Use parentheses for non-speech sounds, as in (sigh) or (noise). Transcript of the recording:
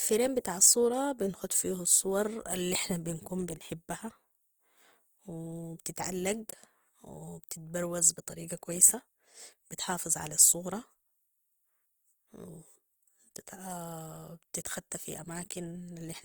الفريم بتاع الصورة بنخت فيو الصور النحنا بنكون بنحبها و بتتعلق و بتتبروز بطريقة كويسة بتحافظ على الصورة (hesitation) بتتخطى في اماكن النحنا